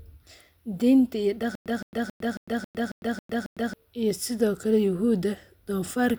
Diinta iyo dhaqanka, iyo sidoo kale Yahuudda, doofarku